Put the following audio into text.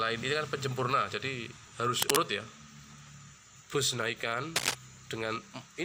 ini kan penjemurna, jadi harus urut ya bus naikkan dengan